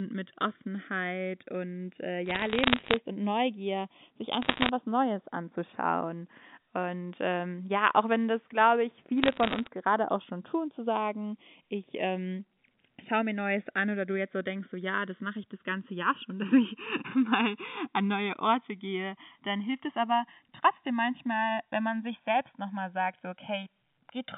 und mit Offenheit und äh, ja, Lebenslust und Neugier, sich einfach mal was Neues anzuschauen. Und ähm, ja, auch wenn das, glaube ich, viele von uns gerade auch schon tun, zu sagen, ich ähm, schau mir Neues an oder du jetzt so denkst, so ja, das mache ich das ganze Jahr schon, dass ich mal an neue Orte gehe, dann hilft es aber trotzdem manchmal, wenn man sich selbst nochmal sagt, so okay, geh